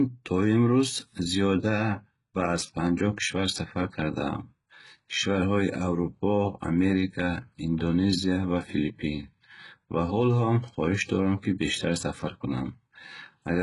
то имрӯз зиёда ба аз 50 кишвар сафар кардаам: кишварҳои Аврупо, Америка, Индонезия ва Филипин. Ва ҳоло ҳам хоҳиш дорам, ки бештар сафар кунам. Агар